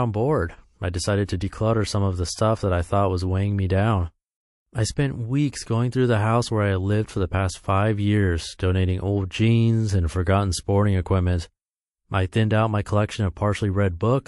on board. I decided to declutter some of the stuff that I thought was weighing me down. I spent weeks going through the house where I had lived for the past five years, donating old jeans and forgotten sporting equipment. I thinned out my collection of partially read books